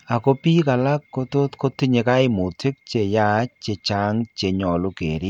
Ako biik alak kotot kotinye kaimutik cheyach chechang' chenyolu keriib